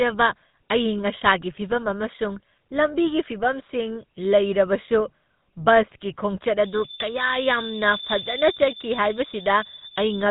ꯑꯏꯪ ꯑꯁꯥꯒꯤ ꯐꯤꯚꯝ ꯑꯃꯁꯨꯡ ꯂꯝꯕꯤꯒꯤ ꯐꯤꯚꯝꯁꯤꯡ ꯂꯩꯔꯕꯁꯨ, ꯕꯁꯀꯤ ꯈꯣꯡꯆꯠ ꯑꯗꯨ ꯀꯌꯥ ꯌꯥꯝꯅ ꯐꯖꯅ ꯆꯠꯈꯤ ꯍꯥꯏꯕꯁꯤꯗ ꯑꯩ